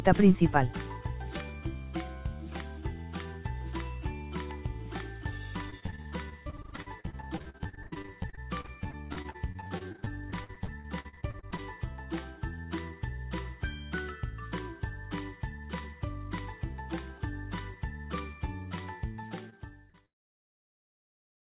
principal.